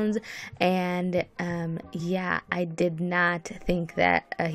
And um, yeah, I did not think that uh, he